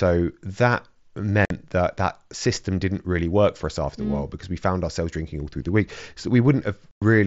So that meant that that system didn't really work for us after mm. a while because we found ourselves drinking all through the week. So we wouldn't have really,